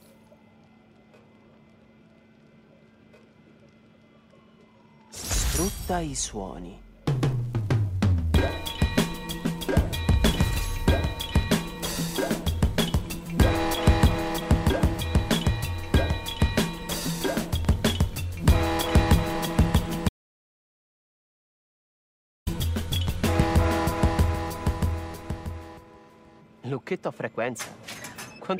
frutta i suoni. Lucchetto a frequenza. Quante